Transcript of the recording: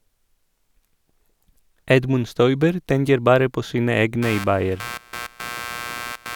Edmund Stoiber tenker bare på sine egne i Bayern.